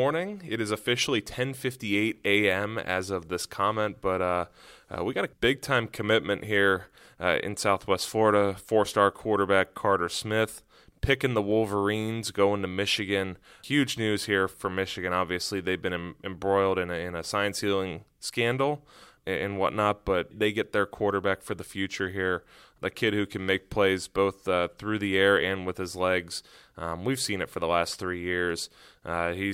morning. It is officially 10:58 a.m. as of this comment, but uh, uh, we got a big time commitment here uh, in Southwest Florida. Four star quarterback Carter Smith picking the Wolverines, going to Michigan. Huge news here for Michigan. Obviously, they've been em- embroiled in a, in a sign stealing scandal and whatnot, but they get their quarterback for the future here. the kid who can make plays both uh, through the air and with his legs. Um, we've seen it for the last three years. Uh, he's